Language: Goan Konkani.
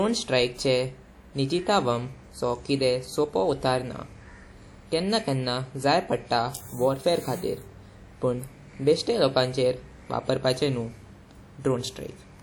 ड्रोन स्ट्राइक चे नितीतवां चो किते सोप उत्तर ना। केंना केंना जाई पडता वॉरफेअर खातीर। पण बेश्ते लोलांचर वापारपाचे न्हू ड्रोन स्ट्राइक।